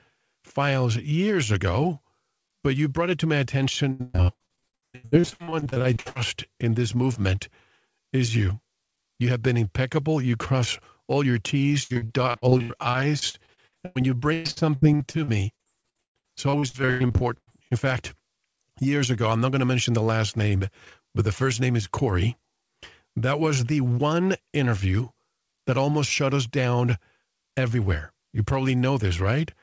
Files years ago, but you brought it to my attention now. And if there's someone that I trust in this movement, is you. You have been impeccable. You cross all your T's, you dot all your I's. And when you bring something to me, it's always very important. In fact, years ago, I'm not going to mention the last name, but the first name is Corey. That was the one interview that almost shut us down everywhere. You probably know this, right?